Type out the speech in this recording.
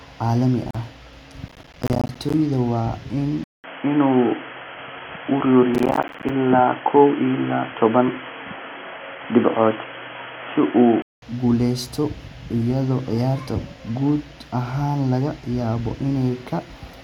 caalami ah. Ciyaartoygu waa inuu ururiyaa ilaa kow iyo toban dhibcood si uu u guuleysto, iyadoo ciyaarta guud ahaan laga yaabo inay ka